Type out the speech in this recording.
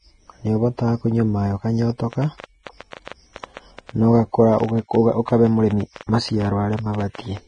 nĩũbotaga kũnyua maaĩ ũkanyotoka na ũgakũra ũkahe mũrĩmi maciaro ũrĩa mabatiĩ.